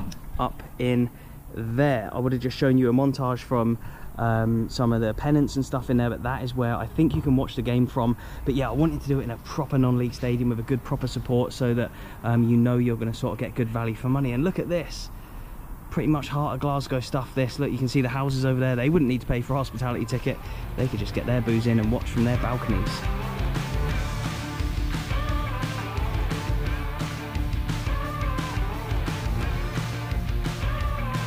up in there. I would have just shown you a montage from um, some of the pennants and stuff in there but that is where I think you can watch the game from but yeah I wanted to do it in a proper non-league stadium with a good proper support so that um, you know you're going to sort of get good value for money and look at this pretty much heart of Glasgow stuff this look you can see the houses over there they wouldn't need to pay for a hospitality ticket they could just get their booze in and watch from their balconies